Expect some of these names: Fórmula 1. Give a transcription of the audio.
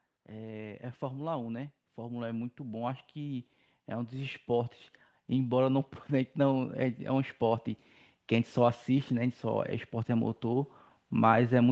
é, é Fórmula 1, né? Fórmula um é muito bom, acho que é um dos esportes, embora não, né, não é, é um esporte que a gente só assiste, né? A gente só é esporte é motor, mas é